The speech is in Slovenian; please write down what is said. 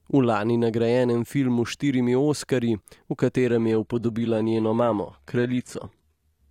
V lani nagrajenem filmu s štirimi oskarji, v katerem je upodobila njeno mamo, kraljico .